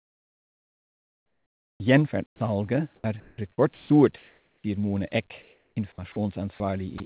"Gjenferd-salget" er rekordstort, sier Mona Ek, informasjonsansvarlig i